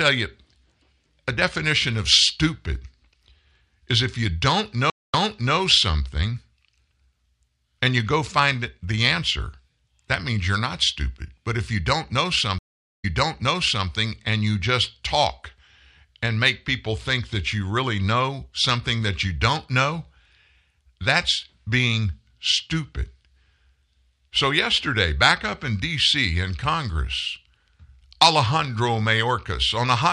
you a definition of stupid is if you don't know something and you go find the answer, that means you're not stupid. But if you don't know something and you just talk, and make people think that you really know something that you don't know, that's being stupid. So, yesterday, back up in D.C. in Congress, Alejandro Mayorkas on a hot